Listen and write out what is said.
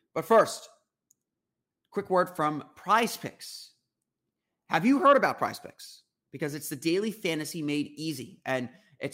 But first, quick word from Prize Picks. Have you heard about Prize Picks? Because it's the daily fantasy made easy, and it's